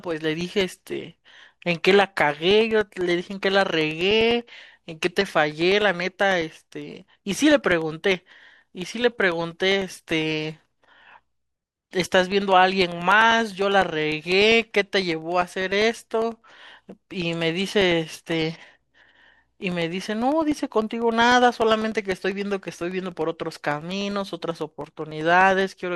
pues le dije, este, en qué la cagué, yo le dije en qué la regué, en qué te fallé, la neta, este, y sí le pregunté, y sí le pregunté, este, ¿estás viendo a alguien más? Yo la regué, ¿qué te llevó a hacer esto? Y me dice, este... Y me dice, no, dice contigo nada, solamente que estoy viendo que estoy viendo por otros caminos, otras oportunidades, quiero